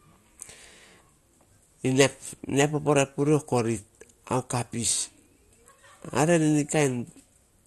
i nep- nep o pore purih o korit ao kapis. Hare ne ni kain